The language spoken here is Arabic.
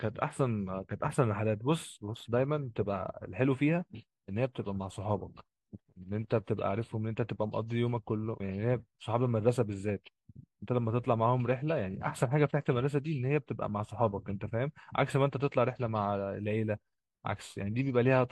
كانت احسن كانت احسن الحالات بص بص دايما بتبقى الحلو فيها ان هي بتبقى مع صحابك ان انت بتبقى عارفهم ان انت تبقى مقضي يومك كله يعني هي صحاب المدرسه بالذات انت لما تطلع معاهم رحله يعني احسن حاجه في رحله المدرسه دي ان هي بتبقى مع صحابك انت فاهم عكس ما انت تطلع رحله مع العيله عكس يعني دي بيبقى ليها